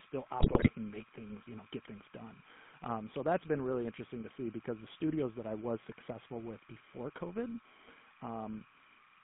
still operate and make things, you know, get things done. Um, so that's been really interesting to see because the studios that I was successful with before COVID, um,